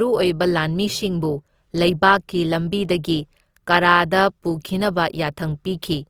ꯃꯔꯨꯑꯣꯏꯕ ꯂꯥꯟꯃꯤꯁꯤꯡꯕꯨ ꯂꯩꯕꯥꯛꯒꯤ ꯂꯝꯕꯤꯗꯒꯤ ꯀꯥꯔꯥꯗ ꯄꯨꯈꯤꯅꯕ ꯌꯥꯊꯪ ꯄꯤꯈꯤ,